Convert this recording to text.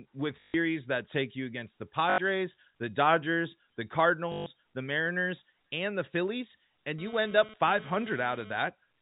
with series that take you against the Padres, the Dodgers, the Cardinals, the Mariners, and the Phillies, and you end up 500 out of that,